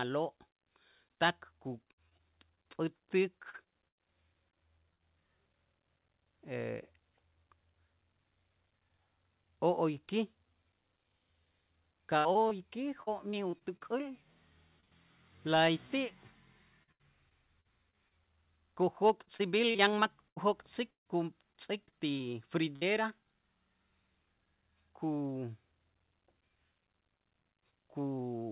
ma'lo' tak kupät'ik o'oykij ka'oykij jo'mij utuk'ul la'ayti' kujok'sib'il yan mak kujok'sik kutz'ik ti fridera ku- ku